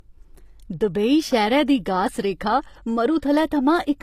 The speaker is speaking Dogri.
दुबई शैह्रै दी गास रेखा मरुथलै थमां